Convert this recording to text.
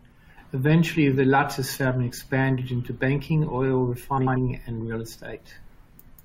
Eventually the Latsis family expanded into banking, oil refining and real estate.